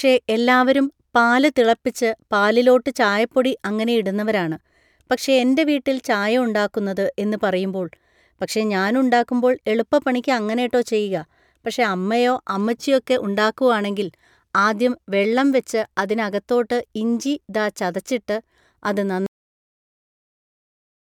എല്ലാവരും പാല് തിളപ്പിച്ച്‌ പാലിലോട്ട് ചായപ്പൊടി അങ്ങനെ ഇടുന്നവരാണ് പക്ഷേ എൻ്റെ വീട്ടില് ചായ ഉണ്ടാക്കുന്നത്‌ എന്ന് പറയുമ്പോൾ പക്ഷേ ഞാൻ ഉണ്ടാക്കുമ്പോൾ എളുപ്പ പണിക്ക് അങ്ങനെട്ടോ ചെയ്യുക പക്ഷേ അമ്മയോ അമ്മച്ചിയക്കെ ഉണ്ടാക്കുവാണെങ്കിൽ ആദ്യം വെള്ളം വെച്ച് അതിനകത്തോട്ട് ഇഞ്ചി ദ ചതച്ചിട്ട് അത് നന്നായി